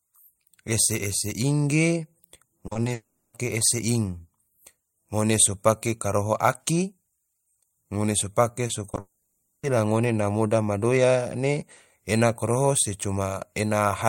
Ese-ses ing ge, ngone pake ese ing, ngone so pake koroho aki, ngone so pake so koroho ngone na moda madoya ne, ena koroho se coma ena